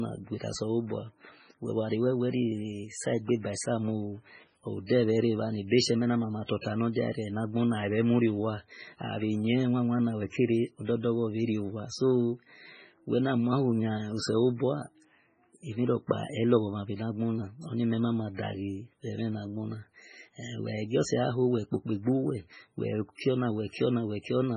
gbera selobua wel bho gha wel nume risagbe ba sama ebeze menadotono ma enagbona abhe muriowa wel na kiona wel kionu